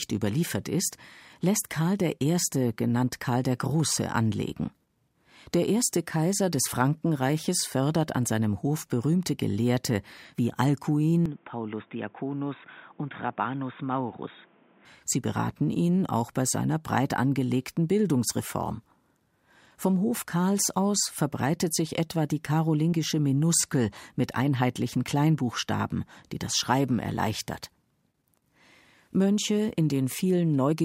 nicht überliefert ist, lässt Karl I., genannt Karl der Große, anlegen. Der erste Kaiser des Frankenreiches fördert an seinem Hof berühmte Gelehrte wie Alcuin, Paulus Diaconus und Rabanus Maurus. Sie beraten ihn auch bei seiner breit angelegten Bildungsreform. Vom Hof Karls aus verbreitet sich etwa die karolingische Minuskel mit einheitlichen Kleinbuchstaben, die das Schreiben erleichtert. Mönche in den vielen neu